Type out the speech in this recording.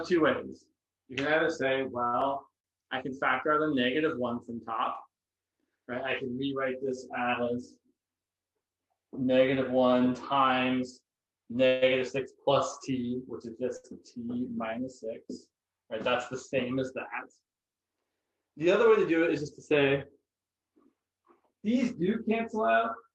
of two ways. You can either say, well, I can factor out the negative 1 from top. Right? I can rewrite this as negative 1 times negative 6 plus t, which is just t minus 6. Right? That's the same as that. The other way to do it is just to say, these do cancel out,